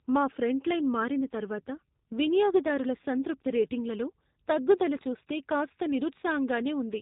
మా ఫ్రంట్లైన్ మారిన తర్వాత వినియోగదారుల సంతృప్తి రేటింగ్లలో తగ్గుదల చూస్తే కాస్త నిరుత్సాహంగానే ఉంది.